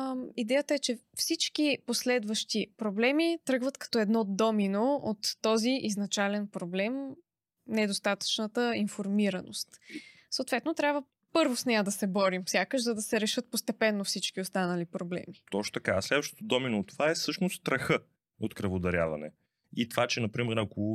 идеята е, че всички последващи проблеми тръгват като едно домино от този изначален проблем, недостатъчната информираност. Съответно, трябва първо с нея да се борим, сякаш, за да се решат постепенно всички останали проблеми. Точно така. Следващото домино от това е всъщност страха от кръводаряване. И това, че, например, ако